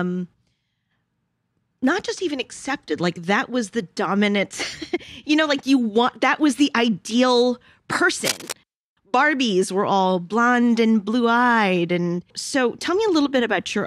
not just even accepted, like that was the dominant, you know, like you want, that was the ideal person Barbies were all blonde and blue eyed. And so tell me a little bit about your